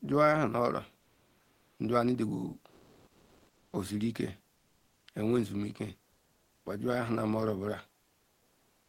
ju wa yahaya ore ju wa owe o zuru ude owen zumike, un iri me ore bula